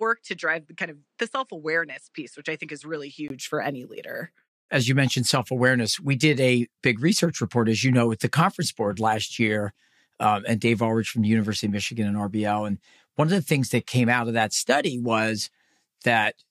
work to drive the kind of the self awareness piece, which I think is really huge for any leader as you mentioned, self awareness. We did a big research report, as you know, with the conference board last year, um, and Dave Ulrich from the University of Michigan and RBL. And one of the things that came out of that study was that